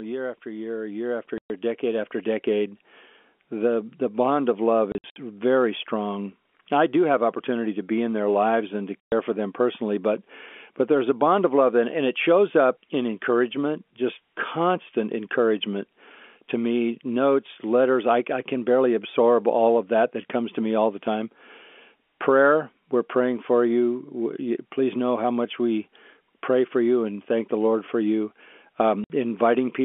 year after year, year after year, decade after decade, the the bond of love is very strong. I do have opportunity to be in their lives and to care for them personally, but but there's a bond of love, and, and it shows up in encouragement, just constant encouragement to me, notes, letters. I, I can barely absorb all of that that comes to me all the time. Prayer, we're praying for you. Please know how much we pray for you and thank the Lord for you. Um, inviting